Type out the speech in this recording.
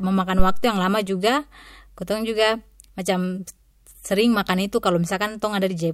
memakan waktu yang lama juga kitong juga macam sering makan itu kalo misalkan tong ada di